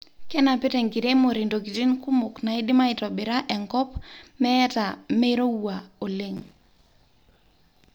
kenapita enkiremore ntokitin kumok naidim aitabira enkop meeta meirowua oleng